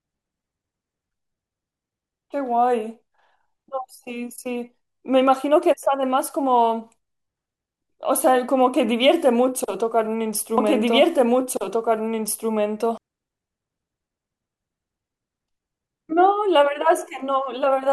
Qué guay. No, sí, sí. Me imagino que es además como, o sea, como que divierte mucho tocar un instrumento. No, la verdad es que no, la verdad